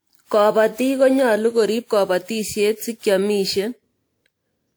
kabatik konyalun korib kabatishiet sikeamishen